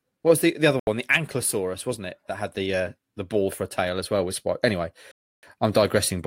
What was the, the other one? The Ankylosaurus, wasn't it? That had the uh, the ball for a tail as well with Spike. Anyway, I'm digressing,